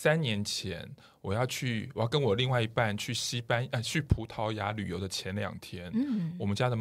三年前我要去，我要跟我另外一半去西班呃去葡萄牙旅游的前两天，我们家的